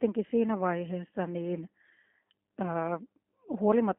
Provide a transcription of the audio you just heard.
kuitenkin siinä vaiheessa niin äh, huolimatta